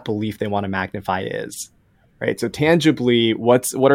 belief they want to magnify is? Right. So tangibly, what's what are